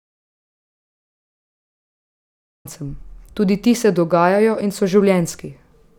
koncem, tudi ti se dogajajo in so življenjski.